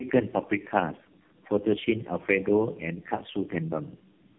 Chicken Paprikas Fettuccine Alfredo and Katsu Tendon